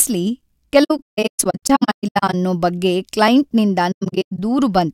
ಕೆಲವ್ ಕಡೆ ಸ್ವಚ್ಛ ಮಾಡಿಲ್ಲ ಅನ್ನೋ ಬಗ್ಗೆ ಕ್ಲೈಂಟ್‌ನಿಂದ್ ನಮ್ಗೆ ದೂರು ಬಂತ್